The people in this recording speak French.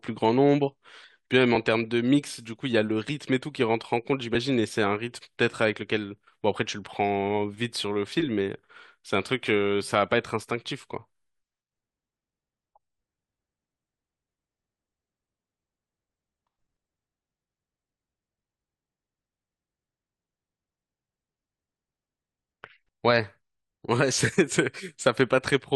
plus grand nombre. Puis même en termes de mix, du coup, il y a le rythme et tout qui rentre en compte, j'imagine, et c'est un rythme peut-être avec lequel, bon après tu le prends vite sur le fil, mais c'est un truc, euh, ça va pas être instinctif, quoi. Ouais. Ouais, c'est, c'est- ça fait pas très pro,